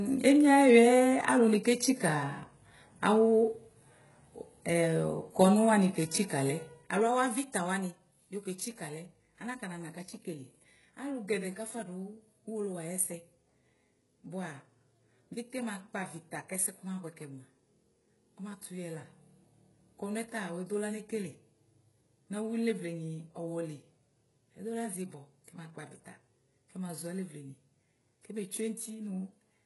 Emie ayiɛyiɛ alʋni ketsika awʋ ɛɛ kɔnʋ wani ketsikâ lɛ alo awʋ avita wani yɔ ketsika lɛ anakɔnana katsi kele alʋ gɛdɛ kafʋadʋ ʋwolowʋ ayɛsɛ bʋa bi kɛmakpavita kɛsɛ kɔma bʋɛkɛ mʋa ɔmatʋ yɛla kɔnʋɛ ta wedola nekele nʋ awʋ levleni ɔɣɔli edola zibɔ kɛmakpɔ avita kɛmazɔ alevleni kemetsi eti nʋ